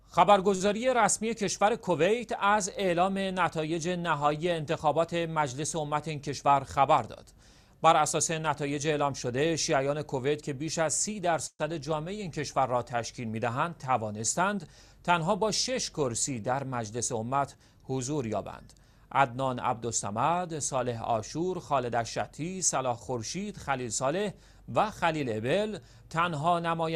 خبرگزاری رسمی کشور کویت از اعلام نتایج نهایی انتخابات مجلس امت این کشور خبر داد. بر اساس نتایج اعلام شده، شیعیان کویت که بیش از سی درصد جامعه این کشور را تشکیل میدهند توانستند تنها با شش کرسی در مجلس امت حضور یابند. عدنان عبدالسمد، صالح آشور، خالد شتی، صلاح خورشید، خلیل صالح و خلیل ابل تنها